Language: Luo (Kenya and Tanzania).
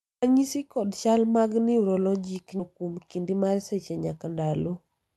ranyisi kod chal mag Neurologic kuom kinde mar seche nyaka ndalo